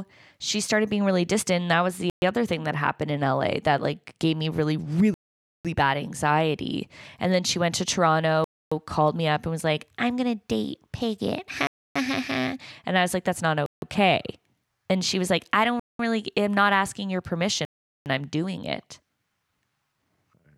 she started being really distant. And that was the other thing that happened in LA that like gave me really, really bad anxiety. And then she went to Toronto, called me up and was like, I'm gonna date Paget. Ha ha ha. And I was like, that's not okay. And she was like, I don't really I'm not asking your permission. I'm doing it.